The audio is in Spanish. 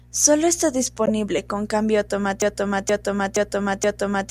Sólo está disponible con cambio automático